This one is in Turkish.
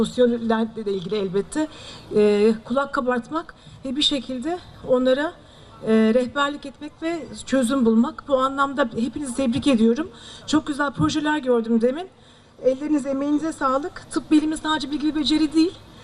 sosyolerle ilgili elbette e, kulak kabartmak ve bir şekilde onlara e, rehberlik etmek ve çözüm bulmak. Bu anlamda hepinizi tebrik ediyorum. Çok güzel projeler gördüm demin. Elleriniz, emeğinize sağlık. Tıp bilimi sadece bilgi beceri değil,